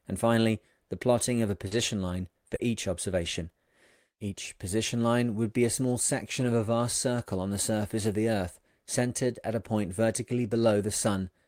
and finally, the plotting of a position line for each observation. Each position line would be a small section of a vast circle on the surface of the Earth, centered at a point vertically below the Sun